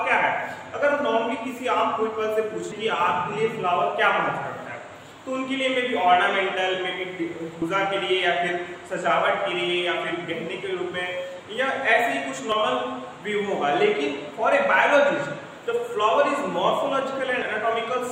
क्या है अगर नॉर्मली किसी आम कोई पर से पूछें कि आपके लिए फ्लावर क्या महत्व है तो उनके लिए may be ornamental may be पूजा के लिए या फिर सजावट के लिए या फिर गहने के रूप में या ऐसे ही कुछ नॉर्मल व्यू होगा लेकिन for a biologist the flower is morphological and anatomical